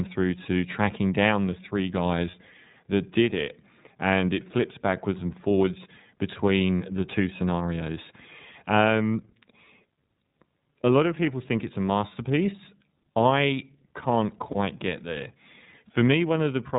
through to tracking down the three guys that did it and it flips backwards and forwards between the two scenarios. Um, a lot of people think it's a masterpiece. I can't quite get there. For me, one of the